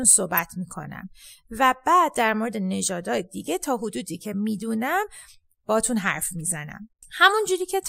صحبت میکنم و بعد در مورد نژادای دیگه تا حدودی که میدونم باتون حرف میزنم همونجوری که